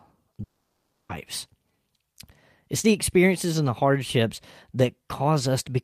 they strifes. It's the experiences and the hardships that cause us to